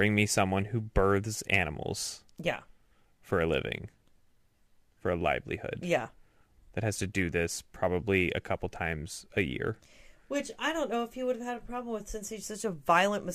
bring me someone who births animals, yeah, for a living, for a livelihood, yeah, that has to do this probably a couple times a year. Which I don't know if he would have had a problem with since he's such a violent